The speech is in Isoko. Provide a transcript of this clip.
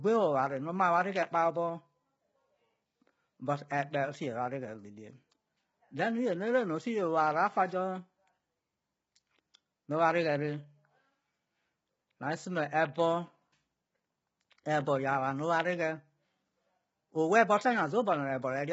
ho oware no̠ omai wo areghe kpaobo̠ but e̠kpe̠ ti je wo areghe̠ leve then oje no̠ eri no oti je wo arao ofa jo̠ no wo areghe̠ ra no̠ ase no̠ ebo̠, ebo yo̠ arao no̠ owo areghe̠ owo ebo̠ o̠te̠ nyaze obo̠ nana o̠re̠